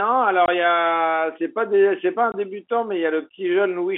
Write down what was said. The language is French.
Non, alors il y a, c'est pas c'est pas un débutant, mais il y a le petit jeune Louis